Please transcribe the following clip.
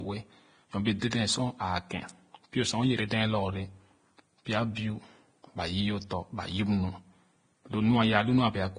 ue nyobee deden sor o ããken pio sor o yere dɛɛ lɔɔra pya biu ba yii o tɔ ba yip nu lo nɔa nu a baɛ